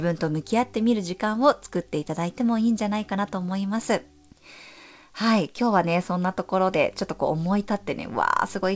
分と向き合ってみる時間を作っていただいてもいいんじゃないかなと思います。はい。今日はね、そんなところで、ちょっとこう思い立ってね、わー、すごい